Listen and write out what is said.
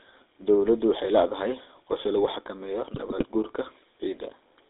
Dawladdu waxa ay la�dahay qorsheyaal lagu xakamaynayo nabaad-guurka ciidda.